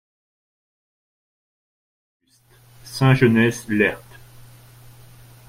Route des Ports de Saint-Just, Saint-Genest-Lerpt